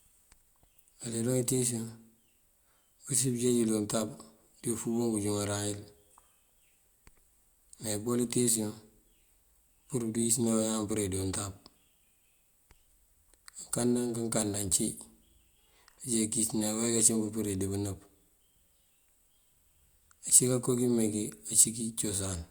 Á iliroŋ itíis yun ací pënţíj yël ţí untab dí ufúngoŋ kënjúŋaran yël ebol itíis yun pur kawíisëna bañaan dí untab. Ngënkanda kankanda ací, mëmpurir kayíisëna bañaan pëndee dí pënëp. Ací koo kímeekí ací kankoo cosan.